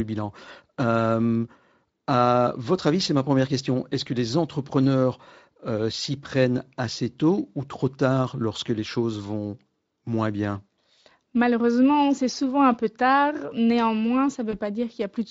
bilan. à votre avis, c'est ma première question. Est-ce que les entrepreneurs euh, s'y prennent assez tôt ou trop tard lorsque les choses vont moins bien Malheureusement, c'est souvent un peu tard. Néanmoins, ça ne veut pas dire qu'il n'y a plus de